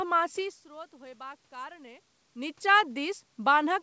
बारहमासी स्रोत होयबाक कारणेँ, नीचाँ दिस, बान्हक